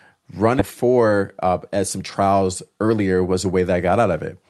running before uh, some trials earlier was a way that i got out of it